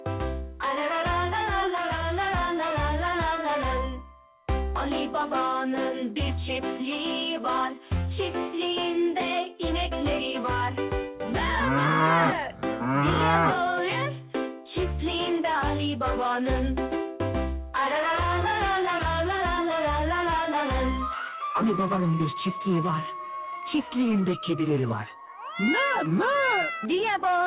Ali Baba'nın bir çiftliği var Çiftliğinde inekleri var Mama diye bağırır Çiftliğinde Ali Baba'nın Ali Baba'nın bir çiftliği var Çiftliğinde kedileri var Mama diye